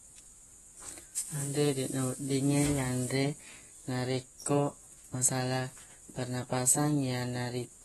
nanre deq naweddingnge yanre narekko masala pernapasangngi iyanaritu